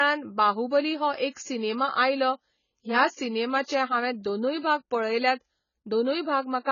काळान बाहुबली हो एक सिनेमा आयलो ह्या सिनेमाचे हांवें दोनूय भाग पळयल्यात दोनूय भाग म्हाका